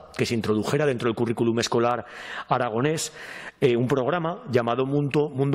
que introdujera dentro del currículum escolar aragonés eh, un programa llamado Mundo, Mundo